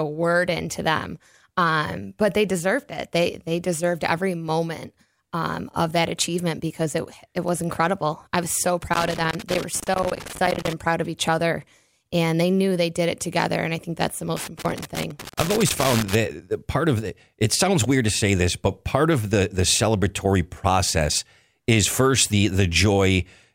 a word into them, um, but they deserved it. They they deserved every moment um, of that achievement because it it was incredible. I was so proud of them. They were so excited and proud of each other, and they knew they did it together. And I think that's the most important thing. I've always found that part of the, it sounds weird to say this, but part of the the celebratory process is first the the joy,